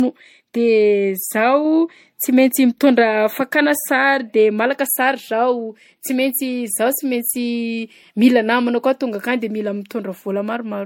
de zaho tsy maintsy mitondra fakana sary de malaka sary zaho, tsy maintsy zaho sy maintsy mila namana koa tonga akany de mitondra vôla maromaro.